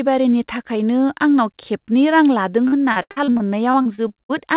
देलिभारिनि थाखायनो आंनाव खेबनै रां लादों होन्ना थाल मोन्नायाव आं जोबोद